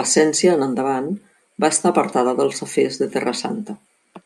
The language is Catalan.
Plasència en endavant va estar apartada dels afers de Terra Santa.